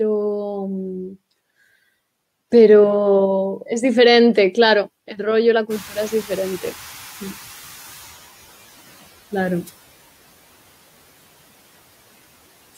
pero, mm, pero es diferente, claro, el rollo, la cultura es diferente. Mm, Claro,